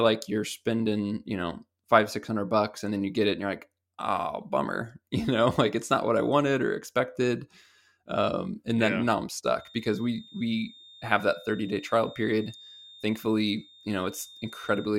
like you're spending you know five six hundred bucks and then you get it and you're like oh bummer you know like it's not what i wanted or expected um, and then yeah. now i'm stuck because we we have that 30 day trial period thankfully you know it's incredibly